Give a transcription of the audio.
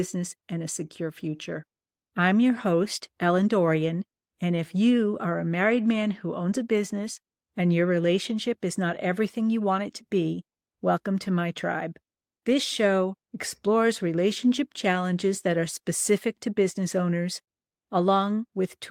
business and a secure future. I'm your host, Ellen Dorian, and if you are a married man who owns a business and your relationship is not everything you want it to be, welcome to my tribe. This show explores relationship challenges that are specific to business owners along with